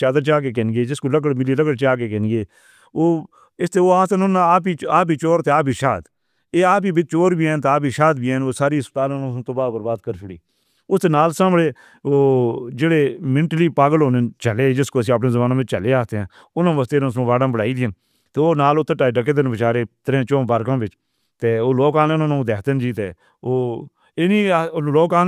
چادر لا کے دیں گے، جس کو لکڑی ملی لکڑی لا کے دیں گے، اوہ استعمال ہونا۔ آپ ہی آپ ہی چور تاں شاید ایہ آپ ہی چور وی ہن تاں آپ ہی شاید وی ہن۔ سارے اسپتال توبہ برباد کر کے چھوڑے، اُس نال سے اُبھرے۔ جو مینٹلی پاگل ہونے چلے۔ جس کو اپنے زمانے وچ چلے عام ہاتھیاں نے اُنہاں کو وستاں جو واڈاں بنائی سی۔ تاں نال اُتر دےکھے بیچارے تن چار بارکاں بیچدے لوکاں